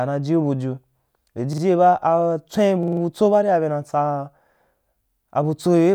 ka jiu buju jiye ba atwiun butso baaria be na tsa abatsa iyo i